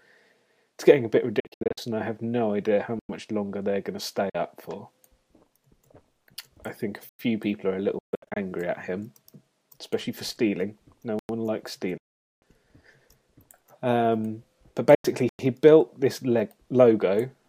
it's getting a bit ridiculous, and I have no idea how much longer they're going to stay up for. I think a few people are a little bit angry at him, especially for stealing. No one likes stealing. Um, but basically, he built this logo,